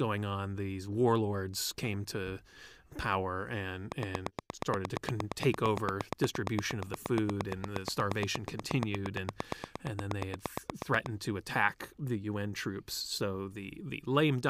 going on. These warlords came to power and and started to con- take over distribution of the food, and the starvation continued, and and then they had th- threatened to attack the UN troops. So the the lame